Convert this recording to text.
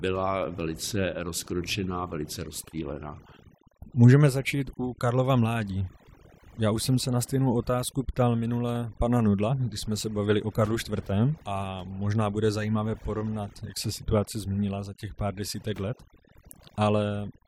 byla velice rozkročená, velice rozptýlená. Můžeme začít u Karlova Mládí. Já už jsem se na stejnou otázku ptal minule pana Nudla, když jsme se bavili o Karlu IV. a možná bude zajímavé porovnat, jak se situace změnila za těch pár desítek let, ale